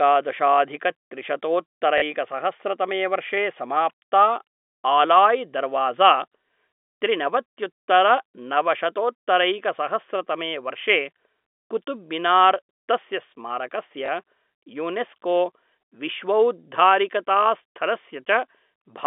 एकादशाधिकत्रिशतोत्तरैकसहस्रतमे वर्षे समाप्ता आलाय् दर्वाज़ा, त्रिनवत्युत्तरनवशतोत्तरैकसहस्रतमे वर्षे कुतुब् मिनार् तस्य स्मारकस्य यूनेस्को विश्वौद्धारिकतास्थलस्य च